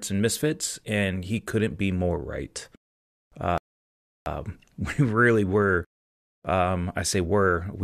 and misfits, and he couldn't be more right. Um, we really were, um, I say were, we